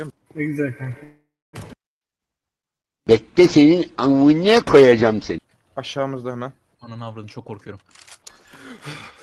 musun? Ne güzel kanka. Bekle senin amına koyacağım seni. Aşağımızda hemen. Ananı avradını çok korkuyorum.